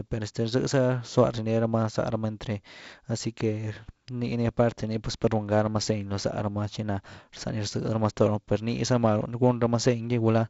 ní per este zy za zlúa rniné ramá zá ramá entre asi qué nii ni aparte de ni pues pát riun gá rama zéhny loo zá rámá, txi ná za ni rzëdy ra má ztoo ruh per ni za máru gy, gúlá